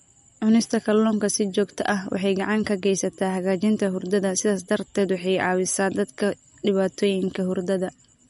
Cunista kalluunka si joogto ah waxay gacan ka geysataa hagaajinta hurdada, sidaas darteed waxay caawisaa dadka dhibaatooyinka hurdada.